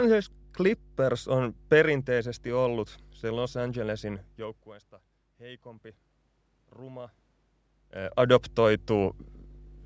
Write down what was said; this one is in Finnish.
Angeles Clippers on perinteisesti ollut se Los Angelesin joukkueesta heikompi, ruma, eh, adoptoitu